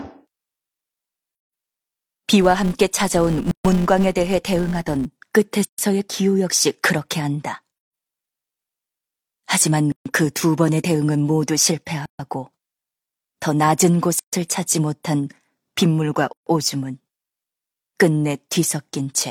비와 함께 찾아온 문광에 대해 대응하던 끝에서의 기우 역시 그렇게 한다. 하지만 그 두 번의 대응은 모두 실패하고 더 낮은 곳을 찾지 못한 빗물과 오줌은 끝내 뒤섞인 채